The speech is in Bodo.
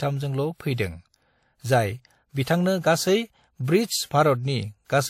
जोंल' फैदों, जाय बिथांनो गासै ब्रिटस भारतनि "गासै